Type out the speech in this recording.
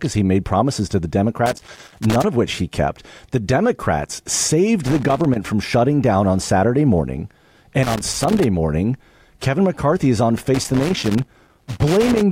He made promises to the Democrats, none of which he kept. The Democrats saved the government from shutting down on Saturday morning and on Sunday morning, Kevin McCarthy is on Face the Nation blaming